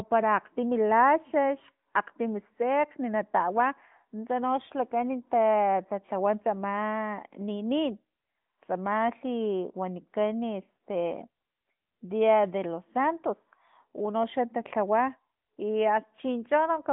para akgtimi laxux akgtimi sekgn natawa nuntsa nox lakan ta- tatlawa tsama linin tsamalhi wanikani dia de los santos unoxa talhawa i asta chincho no